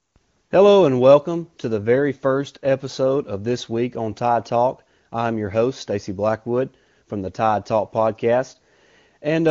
Hello and welcome to the very first episode of this week on Tide Talk. I'm your host, Stacy Blackwood from the Tide Talk podcast. And